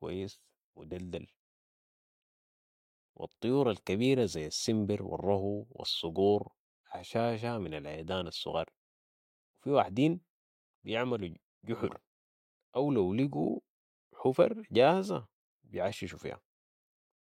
كويس ومدلدل و الطيور الكبيرة ذي السمبر و الرهو و الصقور أعشاشها من العيدان الصغار و في واحدين بيعملو جحر أو لو لقو حفر جاهزة بيعششو فيا